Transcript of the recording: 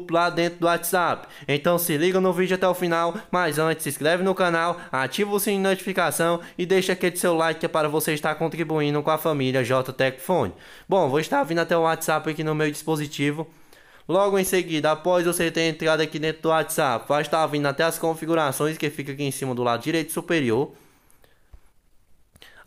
lá dentro do WhatsApp. Então se liga no vídeo até o final, mas antes se inscreve no canal, ativa o sininho de notificação e deixa aquele seu like é para você estar contribuindo com a família JTEC Bom, vou estar vindo até o WhatsApp aqui no meu dispositivo. Logo em seguida, após você ter entrado aqui dentro do WhatsApp, vai estar vindo até as configurações que fica aqui em cima do lado direito superior